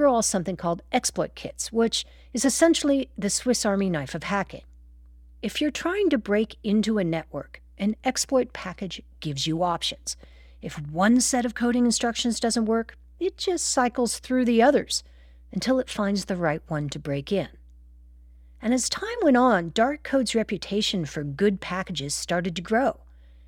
were all something called exploit kits, which is essentially the Swiss Army knife of hacking. If you're trying to break into a network, an exploit package gives you options. If one set of coding instructions doesn't work, it just cycles through the others until it finds the right one to break in. And as time went on, Code's reputation for good packages started to grow,